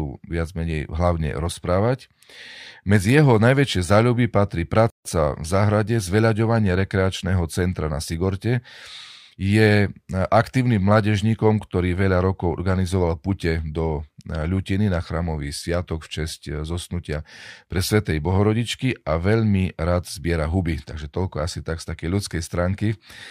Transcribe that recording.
viac menej hlavne rozprávať. Medzi jeho najväčšie záľuby patrí práca v záhrade, zveľaďovanie rekreačného centra na Sigorte, je e, aktívnym mládežníkom, ktorý veľa rokov organizoval pute do e, ľutiny na chramový sviatok v česť e, zosnutia pre Svetej Bohorodičky a veľmi rád zbiera huby. Takže toľko asi tak z takej ľudskej stránky